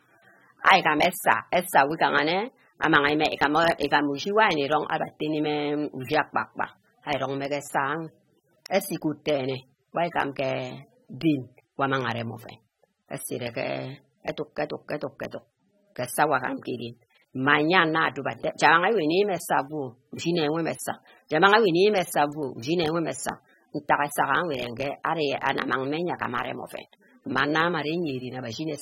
ari gamah eseh eseh wuganne amang mmeh igameh oshi wor ari nne irong mmeh ke eseh enwe eseh igod dene wor arigam geeh den wor abbe anang arem oven, eseh irege egunk ke eduok ke edunk ke edunk ke eseh wor agam ke ren mmeh ayannor wor ador atteh jamag eweni mme eseh fu ishineh wor mmeh eseh ja arang eweni mmeh eseh afu ushineh mmeh wumi mmeh eseh ntagha eseh enwe iregen ari enye amang mmeh aguna arem oven mme anor wor aren nna gee ren abbah ashineh